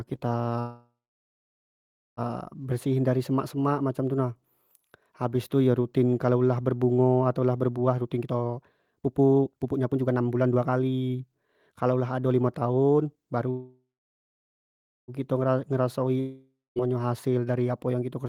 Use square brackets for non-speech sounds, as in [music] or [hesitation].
kita [hesitation] bersihin dari semak- semak macam tu na, habis tu yo rutin, kalau lah berbungo atau lah berbuah rutin kito pupuk, pupuk nyo pun jugo enam bulan dua kali kalau lah ado limo tahun baru lah kito ngerasoi namo nyo hasil dari apo yang kito